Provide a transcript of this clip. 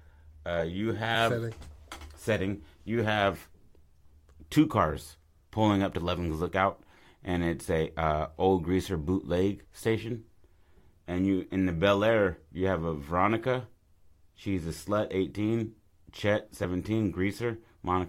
Uh, you have setting. setting. You have two cars pulling up to Luving's Lookout, and it's a uh, old greaser bootleg station. And you in the Bel Air, you have a Veronica. She's a slut, eighteen. Chet, seventeen. Greaser. Monica,